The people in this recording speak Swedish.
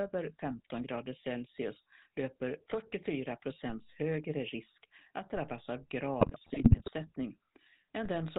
över 15 grader Celsius löper 44 procents högre risk att drabbas av grav synnedsättning än den som